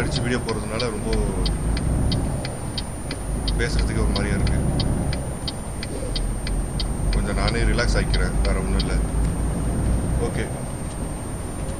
கழித்து வீடியோ போகிறதுனால ரொம்ப பேசுகிறதுக்கே ஒரு மாதிரியாக இருக்குது கொஞ்சம் நானே ரிலாக்ஸ் ஆகிக்கிறேன் வேறு ஒன்றும் இல்லை ஓகே